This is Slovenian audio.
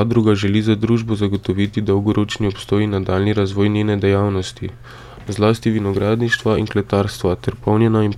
Zadruga želi za družbo zagotoviti dolgoročni obstoj in nadaljnji razvoj njene dejavnosti, zlasti vinogradništva in kletarstva ter polnjenja in